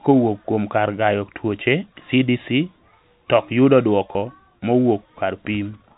kowuok kuom kar gayo tuoche(CDC) tok yudo duoko mowuok kar pim.